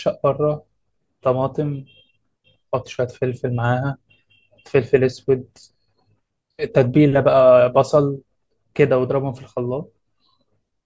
بره طماطم حط شوية فلفل معاها فلفل أسود التتبيلة بقى بصل كده واضربهم في الخلاط